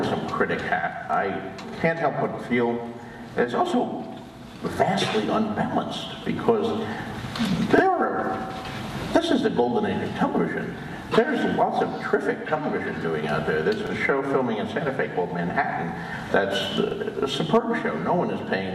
journalism critic hat, I can't help but feel it's also vastly unbalanced because there are, this is the golden age of television. There's lots of terrific television doing out there. There's a show filming in Santa Fe called Manhattan. That's a superb show. No one is paying